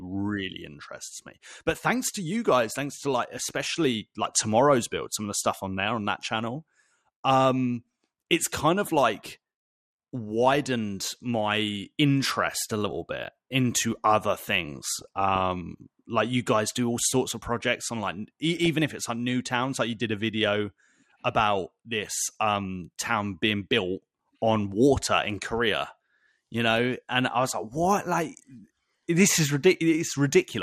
yeah. really interests me. But thanks to you guys, thanks to like especially like tomorrow's build, some of the stuff on there on that channel, um, it's kind of like widened my interest a little bit into other things. Um, like you guys do all sorts of projects on like e- even if it's on new towns like you did a video about this um town being built on water in korea you know and i was like what like this is ridiculous it's ridiculous